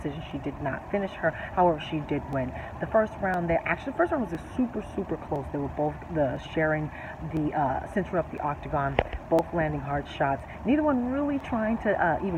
decision. She did not finish her. However, she did win. The first round there, actually, the first round was super, super close. They were both the sharing the uh, center of the octagon, both landing hard shots. Neither one really trying to uh, even